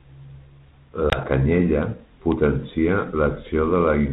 canyella potencia l'acció de la